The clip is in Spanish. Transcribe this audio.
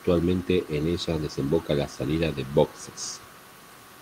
actualmente en ella desemboca la salida de boxes.